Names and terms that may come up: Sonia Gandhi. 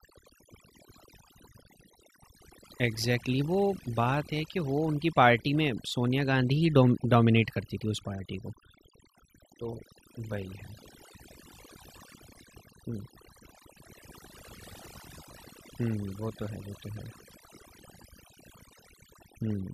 Exactly वो बात है कि वो उनकी पार्टी में सोनिया गांधी ही डोम डोमिनेट करती थी उस पार्टी को, तो वही है। हुँ, हुँ, वो तो है, वो तो है। हुँ,